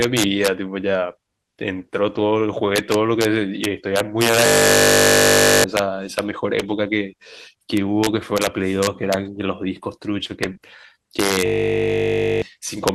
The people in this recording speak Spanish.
de mi vida, tipo ya entró todo el juego todo lo que y estoy muy agradecido esa, esa mejor época que, que hubo, que fue la Play dos que eran los discos truchos que, que cinco